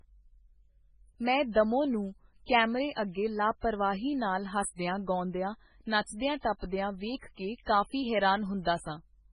ਮੈਂ ਦੱਮੋ ਨੂੰ ਕੈਮਰੇ ਅੱਗੇ ਲਾਪਰਵਾਹੀ ਨਾਲ ਹੱਸਦੀਆਂ, ਗਾਉਂਦੀਆਂ, ਨੱਚਦੀਆਂ, ਟੱਪਦੀਆਂ ਵੇਖ ਕੇ ਕਾਫੀ ਹੈਰਾਨ ਹੁੰਦਾ ਸਾਂ.